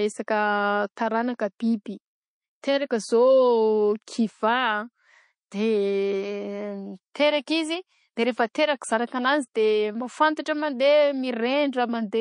isaka taranaka biby; teraka zao kivà de teraka izy, de rehefa teraka zanaka anazy de mhafafantra hoe mandeha mirendra